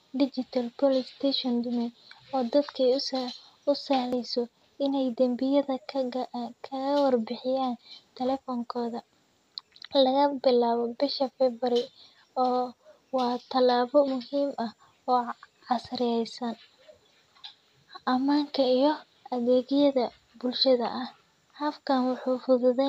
digital police station dummy oo dadka usahleyso in ay danbiyada kagawar bihiyan, talephonkoda, lagabilawo bisha February oo , wa talabo muxiim ah oo casriyeysan, amanka iyo adegyada bulshada ah, app wuxu fududeynaya